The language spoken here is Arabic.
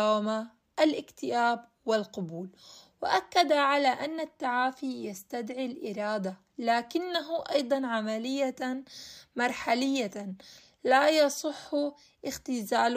المساومة الاكتئاب والقبول واكد على ان التعافي يستدعي الاراده لكنه ايضا عمليه مرحليه لا يصح اختزالها